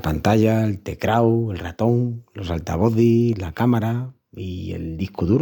pantalla, el tecrau, el ratón, las altavozis, la cámara i el discu